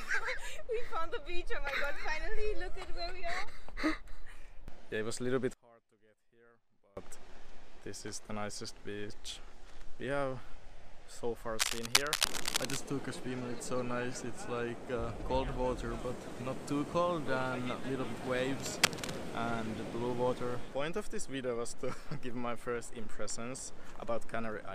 we found the beach. Oh my god! Finally, look at where we are. Yeah, it was a little bit hard to get here, but this is the nicest beach we have so far seen here. I just took a swim and it's so nice. It's like uh, cold water, but not too cold and a little bit waves and blue water. Point of this video was to give my first impressions about Canary